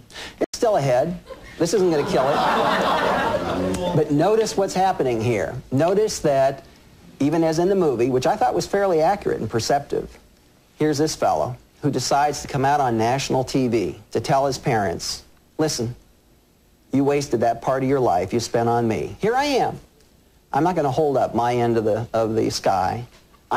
It's still ahead. This isn't going to kill it. but notice what's happening here. Notice that even as in the movie, which I thought was fairly accurate and perceptive, here's this fellow who decides to come out on national TV to tell his parents, listen, you wasted that part of your life you spent on me. Here I am. I'm not going to hold up my end of the, of the sky.